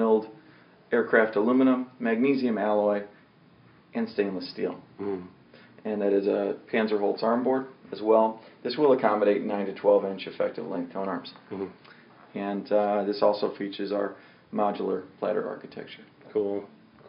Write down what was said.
milled aircraft aluminum, magnesium alloy, and stainless steel. Mm. And that is a Panzerholz armboard as well. This will accommodate 9 to 12 inch effective length tone arms. Mm -hmm. And uh, this also features our modular platter architecture. Cool,